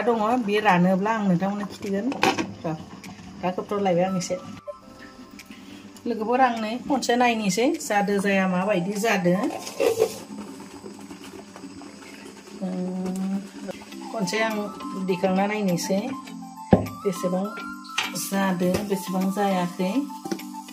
दङ बे रानोब्ला आं नोंथांमोननो खिथिगोन र' दा खोबथ'लायबाय आं इसे Lego orang nih, konsen nai nih sih, sade saya mah, baik di sade. Konsen yang di kalangan nai nih sih, bisa bang sade, bisa bang saya sih.